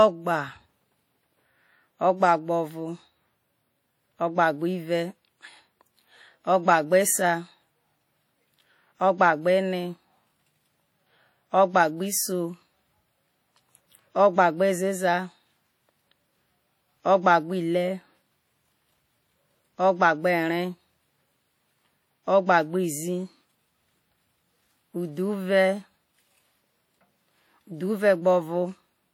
ogba ogba gbe ovo ogbe i've ogba gbe esa ogbagbe ene ogbagbe iso ogbagbe ezeza ogbagbe ile ogbagbe ere ogbagbe izi udhuew udhure gbe ovo